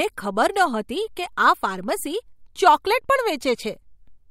ખબર નહોતી કે આ ફાર્મસી ચોકલેટ પણ વેચે છે!